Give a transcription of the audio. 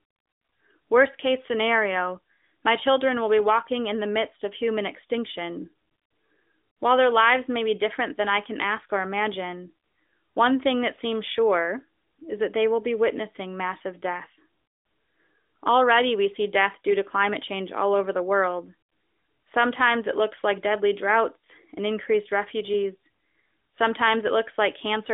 Worst case scenario, my children will be walking in the midst of human extinction. While their lives may be different than I can ask or imagine, one thing that seems sure is that they will be witnessing massive death. Already we see death due to climate change all over the world. Sometimes it looks like deadly droughts and increased refugees. Sometimes it looks like cancer